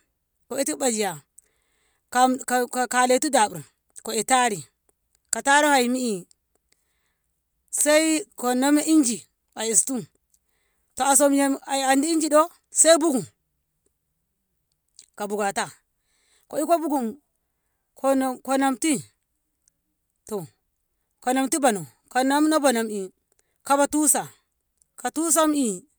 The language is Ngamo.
ko itu 'bayyah Kam ka- ka- kaletu bayya ko'e tari ko tare haimi'i Sai ko nami inji a estu ka'aso Andi inji 'do Sai bugu kobugata ko iko bugu ko konamti to konamti bano ko namno banoi'e kaba tusa ko tusam'i